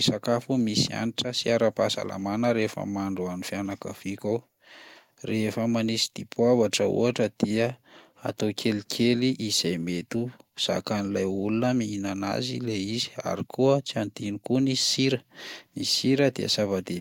sakafo misy hanitra sy ara-pahasalamana rehefa mahandro ho an'ny fianakaviako aho: rehefa manisy dipoavatra ohatra dia atao kelikely izay mety ho zakan'ilay olona mihinana azy lay izy; ary koa tsy adino koa ny sira, ny sira dia zava-dehibe